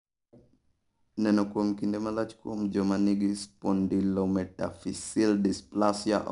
Neno kuom kinde malach kuom joma nigi spondylometaphyseal dysplasia